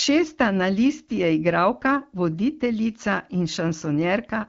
Šesta na listi je igralka, voditeljica in šansonjerka